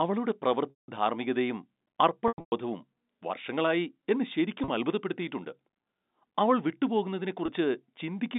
അവളുടെ പ്രവർത്തന ധാർമ്മികതയും അർപ്പണബോധവും വർഷങ്ങളായി എന്നെ ശരിക്കും അത്ഭുതപ്പെടുത്തിയിട്ടുണ്ട് , അവൾ വിട്ടുപോകുന്നതിനെക്കുറിച്ച്